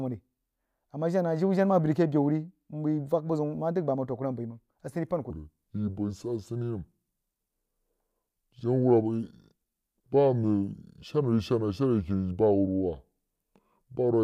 ri, ama jen na jibbə ma bai keh beh wuh ri mbai vak bəg zin nnadagha bam ku dan bai məng aseni pan kurigi yi bəg aseni nəm jenna wunwa shar ayi ng shad hah irig shad akini bah wurwa bah wurwa